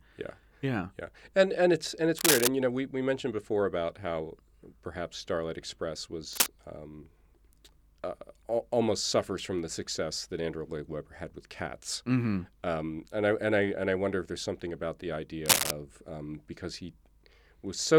Yeah. Yeah. Yeah. And and it's and it's weird. And you know, we, we mentioned before about how perhaps Starlight Express was um, uh, almost suffers from the success that Andrew Lloyd Webber had with Cats. Mm-hmm. Um, and I and I and I wonder if there's something about the idea of um, because he was so